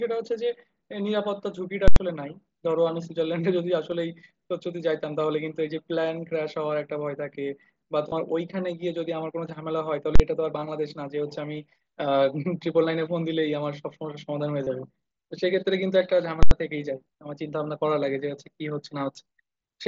সেটা হচ্ছে যে এ, নিরাপত্তা ঝুঁকিটা আসলে নাই ধরো আমি সুইজারল্যান্ডে যদি আসলে যদি যাইতাম তাহলে কিন্তু এই যে প্ল্যান ক্র্যাশ হওয়ার একটা ভয় থাকে বা তোমার ওইখানে গিয়ে যদি আমার কোনো ঝামেলা হয় তাহলে এটা তো আর বাংলাদেশ না যে হচ্ছে আমি আহ ট্রিপল নাইনে ফোন দিলেই আমার সব সমস্যার সমাধান হয়ে যাবে তো সেক্ষেত্রে কিন্তু একটা ঝামেলা থেকেই যায় আমার চিন্তা ভাবনা করা লাগে যে হচ্ছে কি হচ্ছে না হচ্ছে